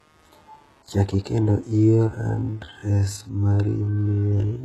Chaki kendo ior adres mar imel